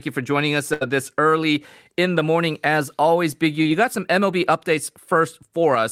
you for joining us uh, this early in the morning. As always, Big U, you got some MLB updates first for us.